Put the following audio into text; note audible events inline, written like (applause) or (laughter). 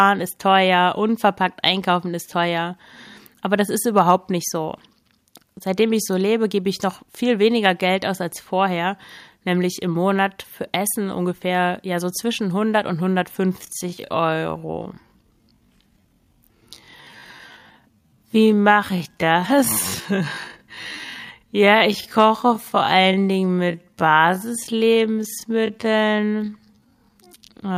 ist teuer, unverpackt einkaufen ist teuer. Aber das ist überhaupt nicht so. Seitdem ich so lebe, gebe ich noch viel weniger Geld aus als vorher, nämlich im Monat für Essen ungefähr ja so zwischen 100 und 150 Euro. Wie mache ich das? (laughs) ja, ich koche vor allen Dingen mit Basislebensmitteln,